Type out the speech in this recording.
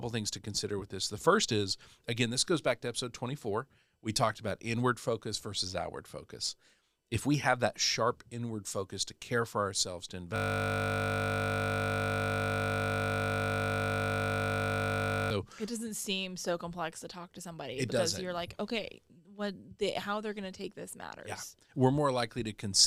things to consider with this. The first is again, this goes back to episode 24. We talked about inward focus versus outward focus. If we have that sharp inward focus to care for ourselves, to invest So it doesn't seem so complex to talk to somebody because doesn't. you're like, okay, what how they're going to take this matters. Yeah. We're more likely to consider